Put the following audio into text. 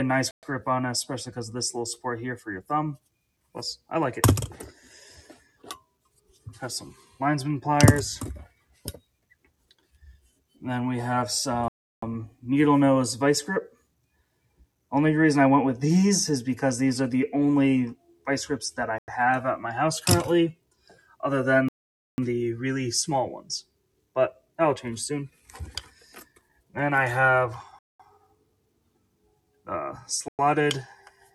nice grip on it, especially because of this little support here for your thumb. Plus, I like it. Have some linesman pliers. And then we have some needle nose vice grip. Only reason I went with these is because these are the only vice grips that I have at my house currently, other than the really small ones. But that'll change soon. Then I have the uh, slotted